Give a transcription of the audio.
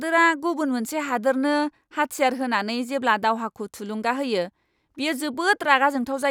हादोरा गुबुन मोनसे हादोरनो हाथियार होनानै जेब्ला दावहाखौ थुलुंगा होयो, बेयो जोबोद रागा जोंथाव